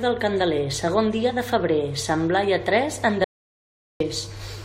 del Candeler, segon dia de febrer; Sant Blai a tres, és.